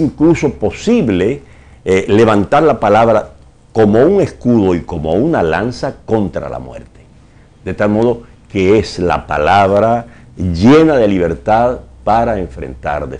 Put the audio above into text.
incluso posible eh, levantar la palabra como un escudo y como una lanza contra la muerte. De tal modo que es la palabra llena de libertad para enfrentar